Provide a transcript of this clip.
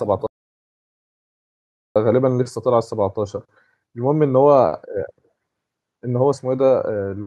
17 آه، غالبا لسه طلع 17 المهم ان هو ان هو اسمه ايه ده آه،